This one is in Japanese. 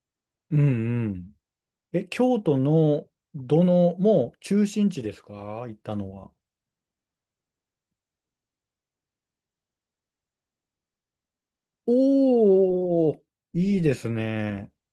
うんうん。え、京都のどの、もう中心地ですか行ったのは。おー、いいですね。